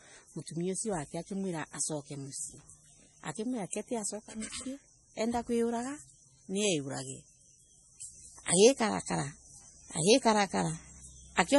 mutumia wake acioke mucii akimwira ke ti acioka mucii enda kwi oraga niorage agekara kara akeona